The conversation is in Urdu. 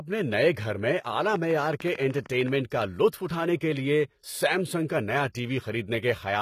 اپنے نئے گھر میں اعلی معیار کے انٹرٹینمنٹ کا لطف اٹھانے کے لیے سیمسنگ کا نیا ٹی وی خریدنے کے خیال